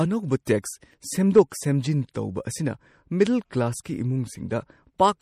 ꯑꯅꯧꯕ ꯇꯦꯛꯁ ꯁꯦꯝꯗꯣꯛ-ꯁꯦꯝꯖꯤꯟ ꯇꯧꯕ ꯑꯁꯤꯅ ꯃꯤꯗꯜ ꯀ꯭ꯂꯥꯁꯀꯤ ꯏꯃꯨꯡꯁꯤꯡꯗ ꯄꯥꯛ